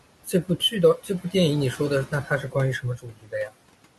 这部剧的这部电影你说的，那它是关于什么主题的呀？